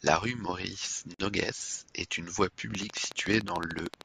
La rue Maurice-Noguès est une voie publique située dans le